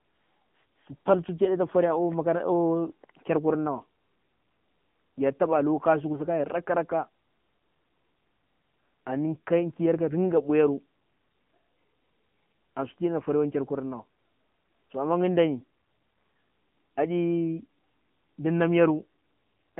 su pal ti yana foriwa, yar taba loo kasuku sai yarrakka rakka anti mdu kiyaru ka dunga mbuyaru ansutu yana four akwa per kurinna. Amna lugdani mda nimbyas